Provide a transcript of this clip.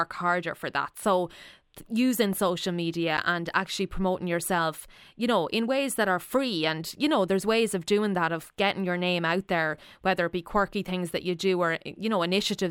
harder for that. So using social media and actually promoting yourself, you know, in ways that are free. And, you know, there's ways of doing that, of getting your name out there, whether it be quirky things that you do or, you know, initiatives